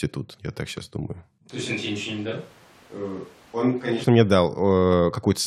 институт, я так сейчас думаю. То есть он тебе ничего не дал? Э, он, конечно, мне дал э, какую-то